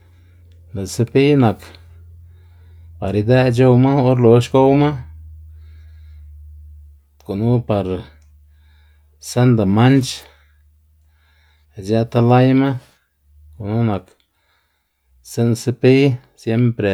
Lë' sepiy nak par idë' c̲h̲owma or lox gowma, gunu par senda manc̲h̲ ic̲h̲ë talayma gunu nak stsi'n sepiy siempre